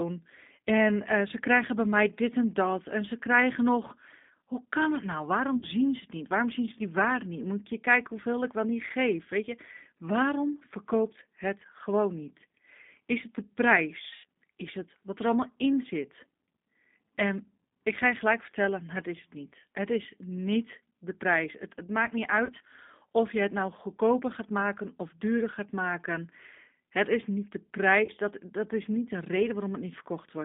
doen. En eh, ze krijgen bij mij dit en dat en ze krijgen nog. Hoe kan het nou? Waarom zien ze het niet? Waarom zien ze die waarde niet? Moet je kijken hoeveel ik wel niet geef? Weet je, waarom verkoopt het gewoon niet? Is het de prijs? Is het wat er allemaal in zit? En ik ga je gelijk vertellen, het is het niet. Het is niet de prijs. Het, het maakt niet uit of je het nou goedkoper gaat maken of duurder gaat maken. Het is niet de prijs, dat, dat is niet de reden waarom het niet verkocht wordt.